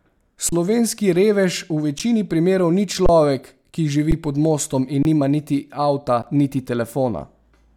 Slovenski revež v večini primerov ni človek, ki živi pod mostom in nima niti avta niti telefona.